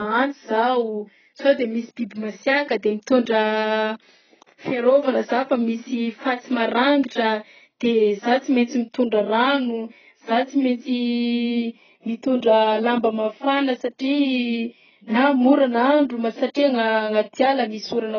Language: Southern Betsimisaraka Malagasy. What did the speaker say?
antsy zaho sao de misy biby masiaka, de mitondra fiarôvana zaho fa misy fatsy marangitra de za tsy maintsy mitondra rano, zaho tsy maintsy mitondra lamba mafana satria na morana andro ma- satria agna- anaty ala misy orana